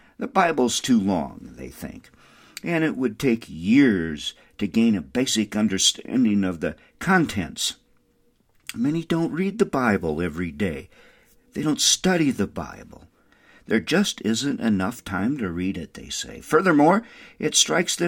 the Bible's too long, they think and it would take years to gain a basic understanding of the contents. Many don't read the Bible every day, they don't study the Bible. There just isn't enough time to read it, they say. Furthermore, it strikes them